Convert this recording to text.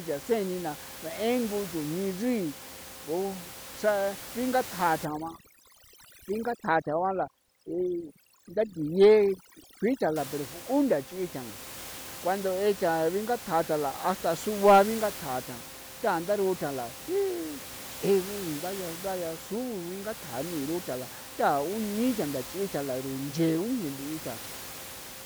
nchiasee ni bee ngu chujni chriiko xra bingatjan tahoan bingatjan ba tjao ba la ntha tie bitja la pero ju' ntha chii ta ntha cuando nthaa bingatja'a la ka la sua bingatja'a ka ta ranguu ta la th'egu ndaya ndaya su bingatja'a ni rutha la thao nicha la rencho'o nyegitja